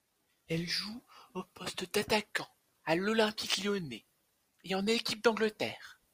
Elle joue au poste d'attaquant à l'Olympique lyonnais et en équipe d'Angleterre.